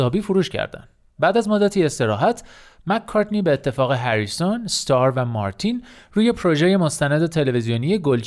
فروش کردند. بعد از مدتی استراحت کارتنی به اتفاق هریسون، ستار و مارتین روی پروژه مستند تلویزیونی گلچین